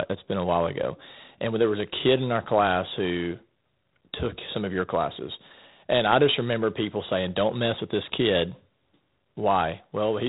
That's been a while ago. And there was a kid in our class who took some of your classes and I just remember people saying, don't mess with this kid. Why? Well, he's